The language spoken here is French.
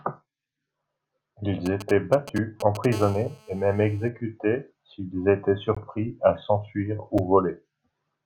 Ils étaient battus, emprisonnés et même exécutés s’ils étaient surpris à s’enfuir ou voler.